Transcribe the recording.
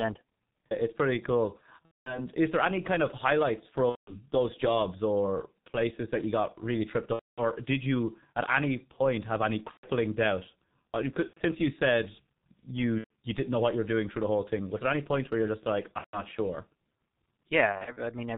It's pretty cool. is there any kind of highlights from those jobs or places that you got really tripped or did you at any point have any crippling doubt? Uh, since you said you you didn't know what you are doing through the whole thing, was there any point where you're just like, not sure? Yeah, I, I mean